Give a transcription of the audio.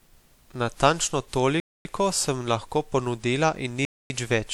Natančno toliko sem lahko ponudila in nič več.